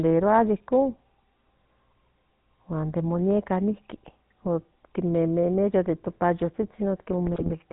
osconderualla icon de muñeca iqui memeltiaya